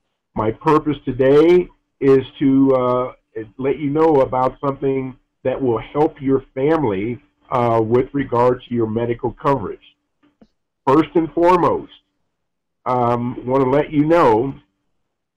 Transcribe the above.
My purpose today is to uh, let you know about something that will help your family uh, with regard to your medical coverage. First and foremost, um, want to let you know